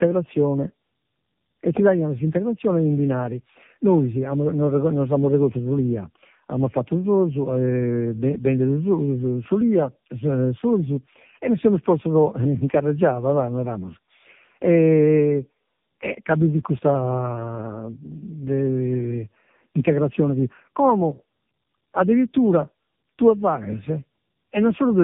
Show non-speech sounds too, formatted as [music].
s'integrazione e ti daian s'integrazione in dinari, nois [hesitation] nos nos amus regortu s'olia, amus fattu s'ozu e ben- bendidu s'o- s'olia s'ozu e nos semus postos [laughs] in carreggiada dà, namus, [hesitation] ca bi fit custa [hesitation] integrazione di, como addirittura tue faghes e non solu de